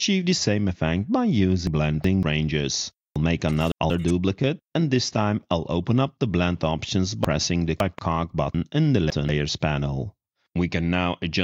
achieve the same effect by using blend ranges. I'll make another duplicate and this time I'll open up the blend options by pressing the cog button in the layers panel. We can now adjust